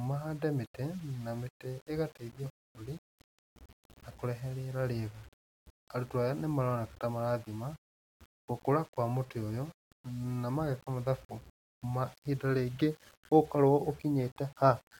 mahande mĩtĩ na mĩtĩ ĩgateithia bũrũri na kũrehe rĩera rĩega. Arutwo aya nĩ maroneka ta marathima gũkũra kwa mũti ũyũ na mageka mathabu ihinda rĩngĩ ũgũkorwo ũkinyĩte ha.